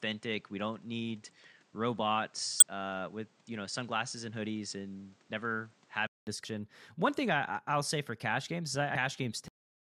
authentic we don't need robots uh, with you know sunglasses and hoodies and never having a discussion. One thing I, will say for cash games is I, cash games tend